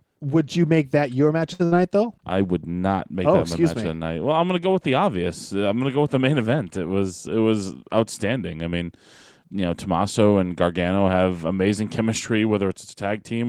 Would you make that your match of the night though? I would not make oh, that my match me. of the night. Well, I'm going to go with the obvious. I'm going to go with the main event. It was it was outstanding. I mean you know, Tommaso and Gargano have amazing chemistry, whether it's a tag team